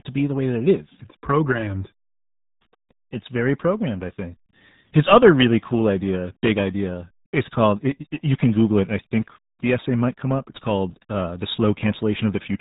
to be the way that it is. It's programmed. It's very programmed, I think. His other really cool idea, big idea, is called, it, it, you can Google it. I think the essay might come up. It's called uh, The Slow Cancellation of the